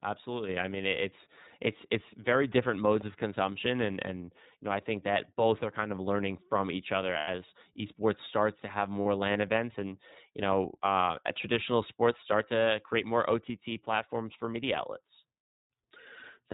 absolutely. I mean, it's it's it's very different modes of consumption, and and you know, I think that both are kind of learning from each other as esports starts to have more LAN events, and you know, uh, traditional sports start to create more OTT platforms for media outlets.